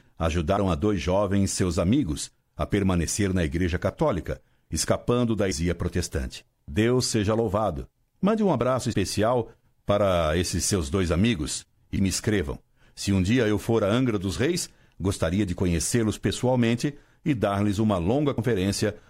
ajudaram a dois jovens, seus amigos, a permanecer na Igreja Católica, escapando da heresia protestante. Deus seja louvado. Mande um abraço especial para esses seus dois amigos e me escrevam. Se um dia eu for a Angra dos Reis, gostaria de conhecê-los pessoalmente e dar-lhes uma longa conferência